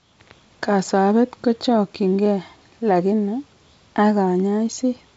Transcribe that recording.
Kasabet ko chakchin kee lakini , ag kanyaiset